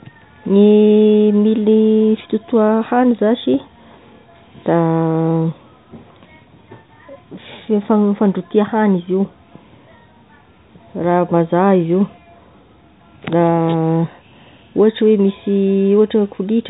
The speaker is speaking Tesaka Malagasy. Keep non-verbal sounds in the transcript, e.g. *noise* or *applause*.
Gny *hesitation* mily fitotoa hany zashy, da *hesitation* fi- fe- fandroitia hany izy io, rahaam-bazaha izy io, raha *hesitation* ohatry oe misy ohatry hoe kolitra